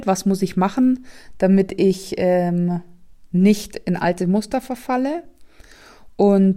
Was muss ich machen, damit ich ähm, nicht in alte Muster verfalle? Und